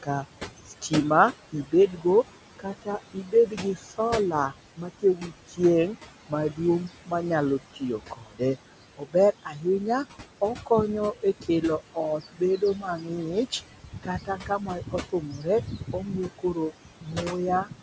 stima ibedgo kata ibedgi sola matiyo gi chieng' maduong' manyalo tiyo kode. Ober ahinya okonyo e kelo ot bedo mang'ich kata kama othung'ore omiyo koro muya